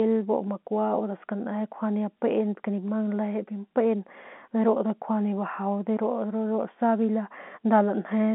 nda makua u nda skane nkjuande penp nip mang nlejep biu pen de ru ndujuy nkjuande bajau de ru savila nda lanjes